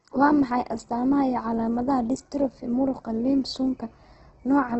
Waa maxay astaamaha iyo calaamadaha dystrophy muruqa Limb suunka, nooca